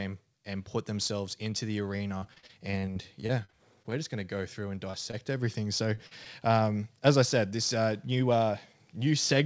game and put themselves into the arena and yeah, we're just going to go through and dissect everything. So, um, as I said, this uh, new uh, new segment,